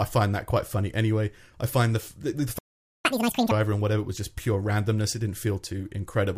I find that quite funny. Anyway, I find the, the the fact that he's an ice cream driver and whatever it was just pure randomness. It didn't feel too incredible,